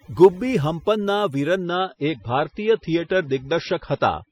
ગુબ્બી હમ્પન્ના વીરન્ના એક ભારતીય થિયેટર દિગ્દર્શક હતા.